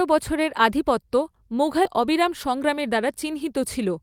বছরের আধিপত্য মুঘলদের অবিরাম সংগ্রামের দ্বারা চিহ্নিত ছিল।